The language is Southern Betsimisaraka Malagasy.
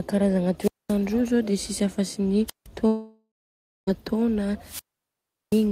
karazagna thoetrandro io zô de tsisy afa si ny tôna loatôna an, rirignina